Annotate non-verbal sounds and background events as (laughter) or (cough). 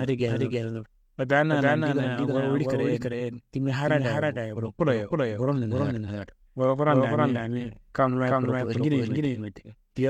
adi geyiro. Wote adi nangando, yendi kuna awo nguro woli kreye adi, timia haraka ye bo, kulokulo ye bo, (unintelligible) nguro kuran damia kam laayi kulokulo njina ye fandimi,